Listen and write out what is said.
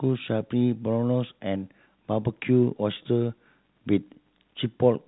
Spaghetti Bolognese and Barbecued Oyster with Chipotle